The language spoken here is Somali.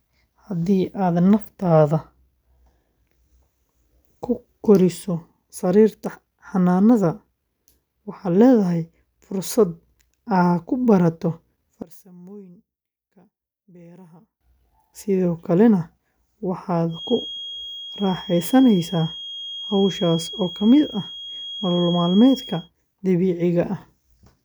hadii aad alabtadha ku koriso sarirta xananadha waxaa ledhahay fursaad aad ku barato farsamooyinka beeraha sithokalana waxa raxesaneysa howshas oo kamiid ah nolol malmeedka dabiciga eh